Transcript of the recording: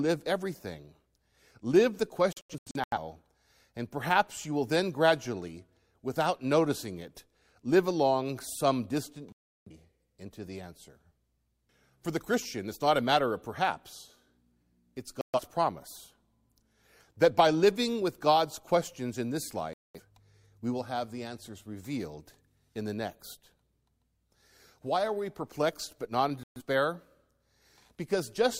live everything. Live the questions now, and perhaps you will then gradually, without noticing it, live along some distant into the answer. For the Christian, it's not a matter of perhaps, it's God's promise that by living with God's questions in this life, we will have the answers revealed in the next. Why are we perplexed but not into despair? Because just